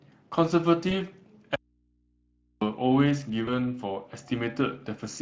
conservative were always given for estimated deficit